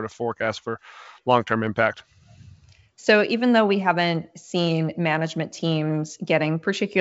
of forecast for long term impact. So, even though we haven't seen management teams getting particularly